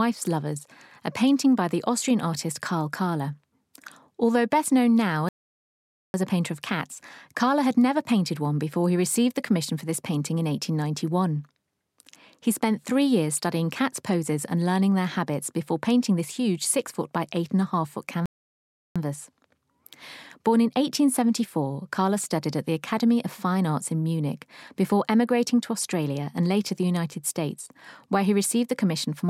Wife's Lovers, a painting by the Austrian artist Carl Kahler. Although best known now as a painter of cats, Kahler had never painted one before he received the commission for this painting in 1891. He spent three years studying cats' poses and learning their habits before painting this huge six foot by eight and a half foot canvas. Born in 1874, Kahler studied at the Academy of Fine Arts in Munich before emigrating to Australia and later the United States, where he received the commission for